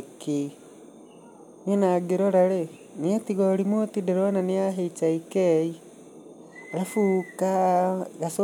niĩ ona ngĩrora rĩ niĩ tiga remote ndĩrona nĩ ya HAK arabu